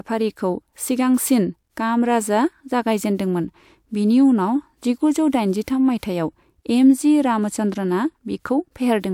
हाबाफारिखौ सिगांसिन कामराजआ जागाय जेनदोंमोन, बिनि उनाव जिगुजौ दाइनजिथाम मायथाइयाव एमजि रामचन्द्रनआ बिखौ फेहेरदोंमोन।